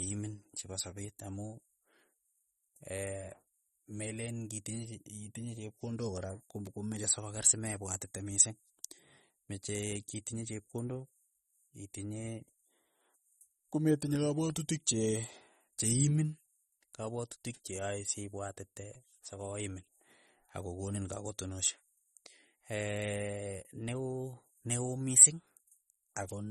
iimin chepo sapet amu melen ng'itinye itinye chepkondok kora kom- komeche sokoker simepwatite mising, mechei itinye chepkondok itinye kometinye kapwatutik che che iimin, kapwatutik che ae sipwatite sokoimin, akokonin kakotonoshek. neu ne oo mising ako